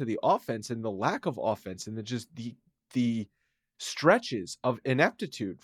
the offense and the lack of offense and the just the the stretches of ineptitude